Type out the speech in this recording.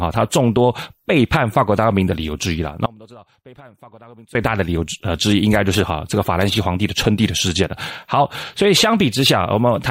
哈，他众多背叛法国大革命的理由之一了。那最大的理由呃之一，应该就是哈这个法兰西皇帝的称帝的事件了。好，所以相比之下，我们